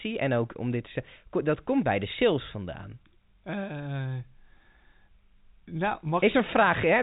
en ook om dit, dat komt bij de sales vandaan? Uh, nou, mag Is een vraag, hè?